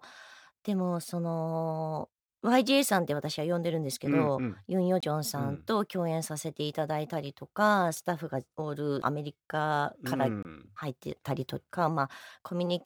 でもその YJ さんって私は呼んでるんですけど、うんうんユン・ヨジョンさんと共演させていただいたりとか、スタッフがオールアメリカから入ってたりとか、まあ、コミュニ